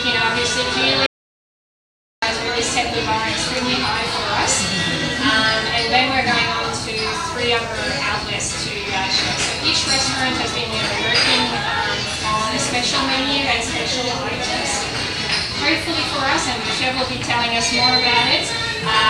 really well extremely high for us. Um, and then we're going on to three other outlets to uh, show. So each restaurant has been working um, on a special menu and special items. Hopefully for us, and Michelle will be telling us more about it,